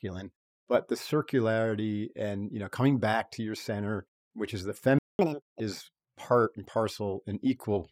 masculine, but the circularity and, you know, coming back to your center, which is the feminine, is part and parcel, an equal